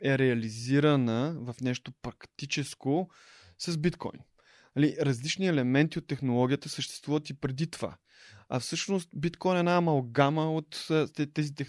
е реализирана в нещо практическо с биткоин. Ali, нали, различни елементи от технологията съществуват и преди това. А всъщност биткоин е една амалгама от тези